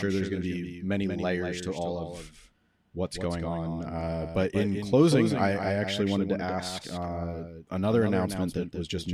I'm sure there's going to be many layers to all of what's going on. Uh, but in closing, I, I, actually wanted to ask uh, another announcement that was